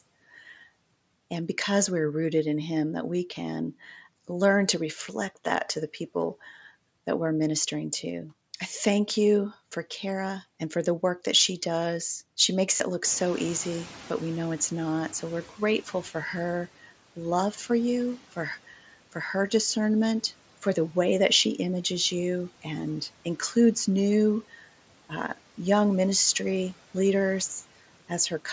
And because we're rooted in Him, that we can learn to reflect that to the people that we're ministering to. I thank you for Kara and for the work that she does. She makes it look so easy, but we know it's not. So we're grateful for her love for you, for for her discernment, for the way that she images you and includes new uh, young ministry leaders as her